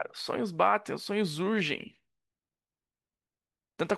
sonhos batem, os sonhos urgem. Tanta